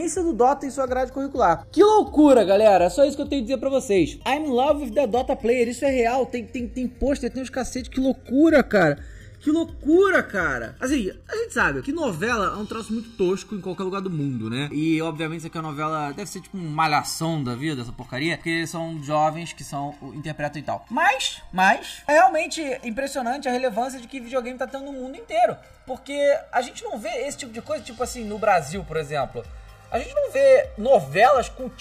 do Dota em sua grade curricular. Que loucura, galera! É só isso que eu tenho a dizer pra vocês. I'm love Salve da Dota Player, isso é real. Tem, tem, tem pôster, tem uns cacete, que loucura, cara. Que loucura, cara! Assim, a gente sabe que novela é um troço muito tosco em qualquer lugar do mundo, né? E, obviamente, isso aqui é uma novela... Deve ser, tipo, uma malhação da vida, essa porcaria. Porque são jovens que são... interpretam e tal. Mas, mas... É realmente impressionante a relevância de que videogame tá tendo no mundo inteiro. Porque a gente não vê esse tipo de coisa, tipo assim, no Brasil, por exemplo... A gente não vê novelas com